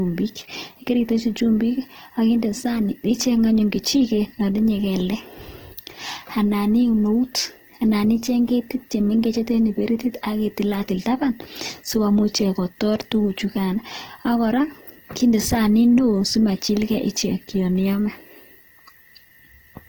chumbik. Ye keritesyi chumbik ak inde sanit, icheng anyun kechiget non tinye kelek. Anan iun eut anan icheng ketit che mengechen che ten kibiritit ak itilatil taban sikomuch ichek kotor tuguchugan. Ak kora inde sanit neo simachilge ichek yon iome.